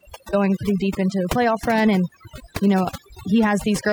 going pretty deep into a playoff run. And, you know, he has these girls